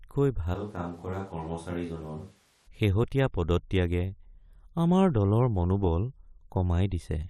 ভাল কাম কৰা কৰ্মচাৰীজনৰ শেহতীয়া পদত্যাগে আমাৰ দলৰ মনোবল কমাই দিছে।